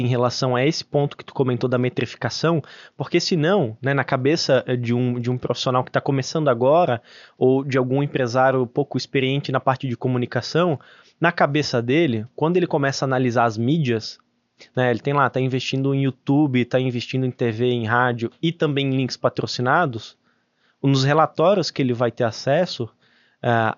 em relação a esse ponto que tu comentou da metrificação, porque senão, né, na cabeça de um, de um profissional que está começando agora, ou de algum empresário pouco experiente na parte de comunicação, na cabeça dele, quando ele começa a analisar as mídias, né, ele tem lá, tá investindo em YouTube, tá investindo em TV, em rádio e também em links patrocinados, nos relatórios que ele vai ter acesso, uh, eh,